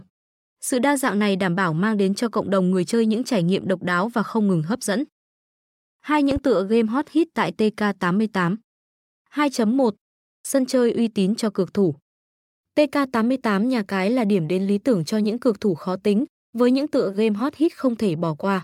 Sự đa dạng này đảm bảo mang đến cho cộng đồng người chơi những trải nghiệm độc đáo và không ngừng hấp dẫn. Hai những tựa game hot hit tại TK88. 2.1 Sân chơi uy tín cho cược thủ. TK88 nhà cái là điểm đến lý tưởng cho những cược thủ khó tính, với những tựa game hot hit không thể bỏ qua.